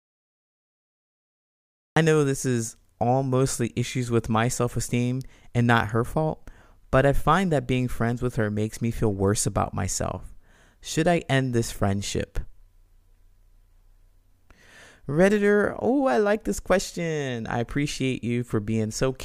I know this is all mostly issues with my self esteem and not her fault, but I find that being friends with her makes me feel worse about myself. Should I end this friendship? Redditor, oh, I like this question. I appreciate you for being so